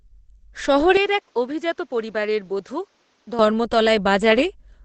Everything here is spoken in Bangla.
শহরের এক, অভিজাত পরিবারের, বধূ, ধর্মতলায় বাজারে,